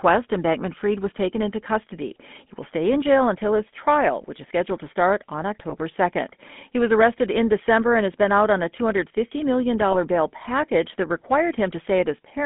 request and Bankman Fried was taken into custody. He will stay in jail until his trial, which is scheduled to start on October 2nd. He was arrested in December and has been out on a $250 million bail package that required him to stay at his parents'